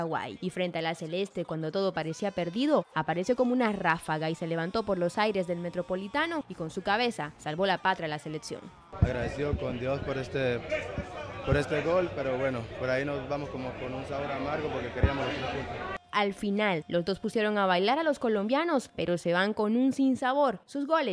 Paraguay y frente a la celeste cuando todo parecía perdido, apareció como una ráfaga y se levantó por los aires del Metropolitano y con su cabeza salvó la patria a la selección. Agradecido con Dios por este por este gol, pero bueno, por ahí nos vamos como con un sabor amargo porque queríamos los tres puntos. Al final, los dos pusieron a bailar a los colombianos, pero se van con un sinsabor. Sus goles